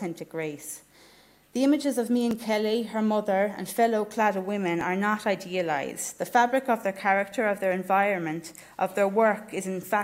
authentic race. The images of me and Kelly, her mother, and fellow Claddagh women are not idealised. The fabric of their character, of their environment, of their work is in fact